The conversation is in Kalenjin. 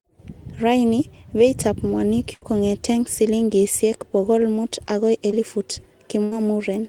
Raini beitab mwanikyuk kongeten silingisiek bogol mut agoi elifut,"kimwa muren.